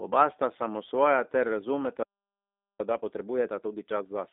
Oba sta samosvoja ter razumeta, da potrebujeta tudi čas zase.